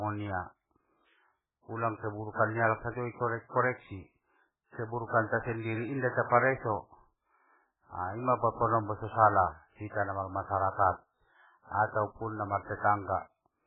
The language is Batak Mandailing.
dia ulang keburukan ni halak sajo i korek koreksi, keburukanta sendiri inda ita pareso, a ima parpanombo sosala hita na marmasarakat, ataupun namar tetangga.